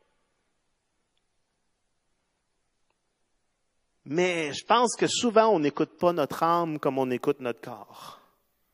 Mais je pense que souvent, on n'écoute pas notre âme comme on écoute notre corps.